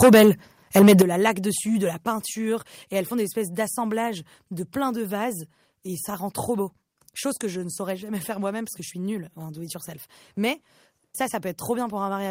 belle. Elles mettent de la laque dessus, de la peinture, et elles font des espèces d'assemblages de plein de vases, et ça rend trop beau. Chose que je ne saurais jamais faire moi-même parce que je suis nulle en do it yourself. Mais ça, ça peut être trop bien pour un mariage.